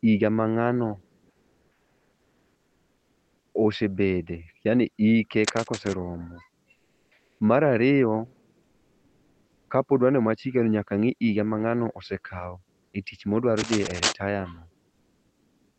higa ma ng'ano osebede yaani hike kaka oseromo. Mar ariyo, kapod wan nyaka ngi higa ma ng'ano osekao e tich modwaro dhie ritaya